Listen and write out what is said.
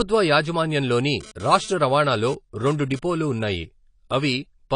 యాజమాన్యంలోని రాష్ట్ర రవాణాలో రెండు డిపోలు ఉన్నాయి, అవి